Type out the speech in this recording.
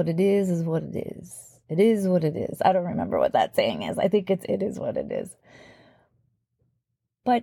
it is is what it is. It is what it is. I don't remember what that saying is. I think it's it is what it is. But